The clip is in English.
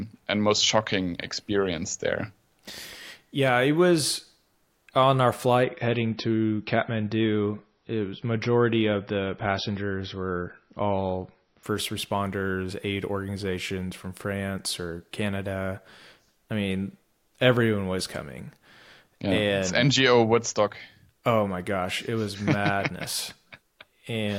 and most shocking experience there yeah it was on our flight heading to kathmandu it was majority of the passengers were all first responders, aid organizations from France or Canada. I mean, everyone was coming. Yeah, and, NGO Woodstock. Oh my gosh, it was madness.